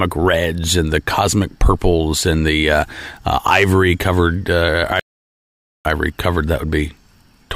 reds and the cosmic purples and the uh, uh, ivory covered, uh, ivory ivory covered, that would be